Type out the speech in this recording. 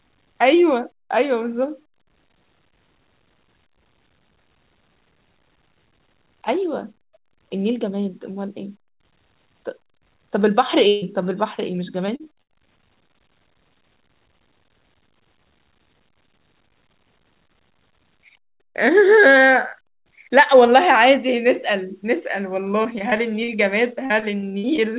ايوه ايوه بالظبط ايوه النيل جماد امال ايه ط- طب البحر ايه طب البحر ايه مش جماد لا والله عادي نسأل نسأل والله هل النيل جماد هل النيل